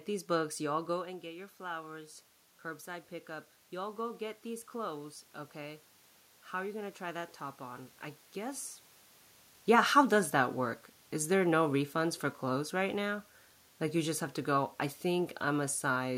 these books, y'all go and get your flowers, curbside pickup, y'all go get these clothes, okay? How are you gonna try that top on? I guess, yeah, how does that work? Is there no refunds for clothes right now? Like, you just have to go, I think I'm a size